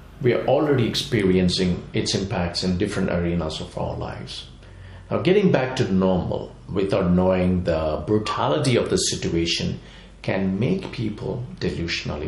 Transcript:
We are already experiencing its impacts in different arenas of our lives. Now, getting back to normal without knowing the brutality of the situation can make people delusionally